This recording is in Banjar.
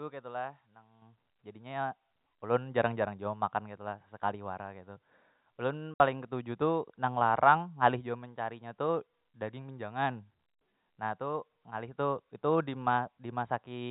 ketulah nang jadinya ya ulun jarang- jarang jua memakan ketu lah sesekali wara ketu ulun paling ketuju tu nang larang ngalih jua mencarinya tu daring minjangan na tu ngalih tu itu dima dimasaki